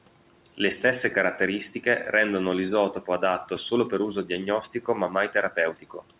Le stesse caratteristiche rendono l'isotopo adatto solo per uso diagnostico ma mai terapeutico.